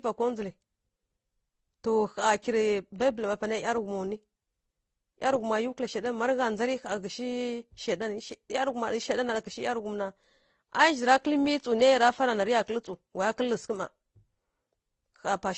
ma kongǝl to hya kirǝ biblǝ pa nǝ ˈyaraghum nu yǝ nǝ ˈyaraghum u kǝla shaidan ma ri hya ndzara tǝ shaidan ɗa yaraghum na na yaraghum ɗa kǝshǝ na mara gha nja ri zǝ ra kǝl miyǝ tsu nyiyara fa rana tǝ kǝl tsu wa ya kǝl sǝghǝ mma hya pa